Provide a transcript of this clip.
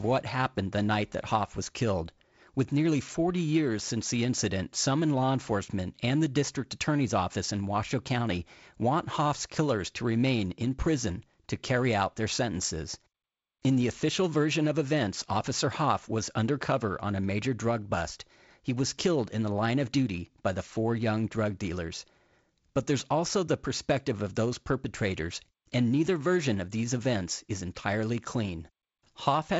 what happened the night that Hoff was killed. With nearly 40 years since the incident, some in law enforcement and the district attorney's office in Washoe County want Hoff's killers to remain in prison to carry out their sentences. In the official version of events, Officer Hoff was undercover on a major drug bust. He was killed in the line of duty by the four young drug dealers. But there's also the perspective of those perpetrators and neither version of these events is entirely clean. Hoff had